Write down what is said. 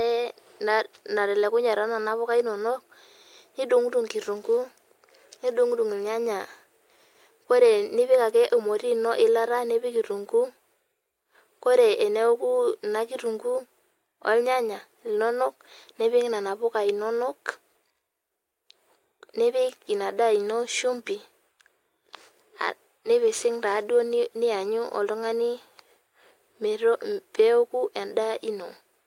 natelukua too Nona puka inono nidugudug kitunguu nidugudug ornyanya ore nipik ake emoti eno eilata nipik kitunguu ore eneeku ena kitunguu ornyanya nipik Nena puka inono nipik ena daa eno shumpi nipisig nianyuu peeku endaa eno